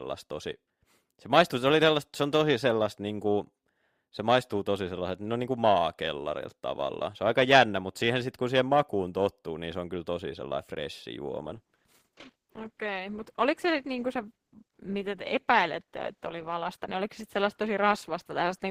sellaista tosi, se maistuu, se, oli sellaista, se on tosi sellaista niin kuin, se maistuu tosi ne on niin kuin maakellarilta tavallaan. Se on aika jännä, mutta siihen sitten kun siihen makuun tottuu, niin se on kyllä tosi sellainen freshi juoman. Okei, okay, mutta oliko se sitten niinku se mitä te epäilette, että oli valasta, niin oliko sitten sellaista tosi rasvasta, tällaista